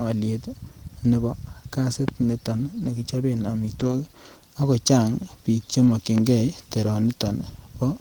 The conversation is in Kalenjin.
olyet nebo gasit niton nekichoben omitwokik ako Chang biik che mokyingee teroni niton bo